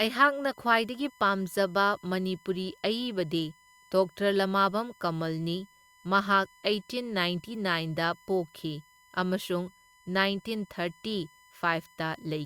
ꯑꯩꯍꯥꯛꯅ ꯈ꯭ꯋꯥꯏꯗꯒꯤ ꯄꯥꯝꯖꯕ ꯃꯅꯤꯄꯨꯔꯤ ꯑꯏꯕꯗꯤ ꯗꯣꯛꯇꯔ ꯂꯃꯥꯕꯝ ꯀꯃꯜꯅꯤ, ꯃꯍꯥꯛ ꯑꯩꯇꯤꯟ ꯅꯥꯏꯟꯇꯤ ꯅꯥꯏꯟꯗ ꯄꯣꯛꯈꯤ ꯑꯃꯁꯨꯡ ꯅꯥꯏꯟꯇꯤꯟ ꯊꯥꯔꯇꯤ ꯐꯥꯏꯞꯇ